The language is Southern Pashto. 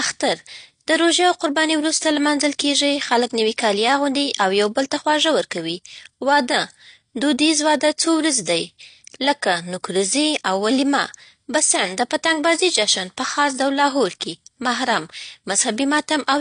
اختر د روژې او قربانۍ وروسته لمانځل کېږي، خلک نوي کالي اغوندي او یو بل ته خواږه ورکوي. واده دودیز واده څو ورځې وي، لکه نوکریزی او ولیمه. بسنت د پتنگ‌بازۍ جشن، په خاص ډول لاهور کې. محرم مذهبي ماتم او